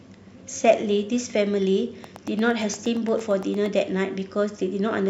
sadly this family did not has steam boat for dinner that night because they did not